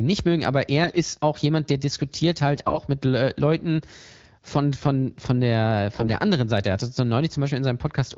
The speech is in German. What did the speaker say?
ihn nicht mögen, aber er ist auch jemand, der diskutiert halt auch mit Le Leuten, von, von, von, der, von der anderen Seite. Er hatte so neulich zum Beispiel in seinem Podcast